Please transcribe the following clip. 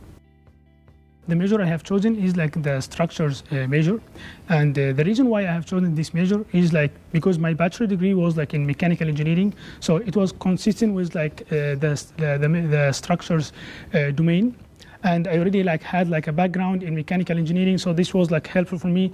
the measure I have chosen is like the structures uh, measure. And uh, the reason why I have chosen this measure is like because my bachelor degree was like in mechanical engineering. So it was consistent with like uh, the, the, the, structures uh, domain. And I already like had like a background in mechanical engineering. So this was like helpful for me